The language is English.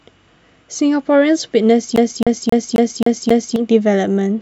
Singaporeans witnessed unique developments